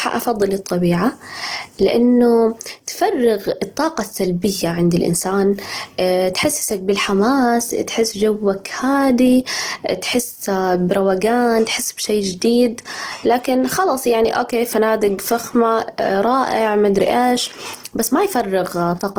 أفضل الطبيعة لأنه تفرغ الطاقة السلبية عند الإنسان، تحسسك بالحماس، تحس جوك هادي، تحس بروقان، تحس بشي جديد لكن خلاص، يعني أوكي، فنادق فخمة رائع مدري إيش، بس ما يفرغ طاقة